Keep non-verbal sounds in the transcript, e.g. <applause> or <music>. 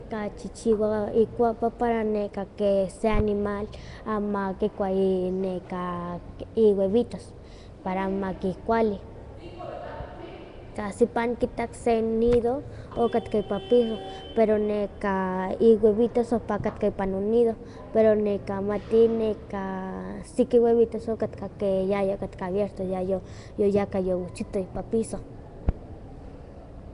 kichichiwa ikuaka para neka keh se animal amo kikua y neka iwebitos, para amo kikuali. <noise> Ka semi nikitak se nido okatka ipa piso pero neka iwebitos ohpa okatka ipa inido, pero amati siki webitos okatkah abiertos, yoyahka yowetzitoh ipa piso.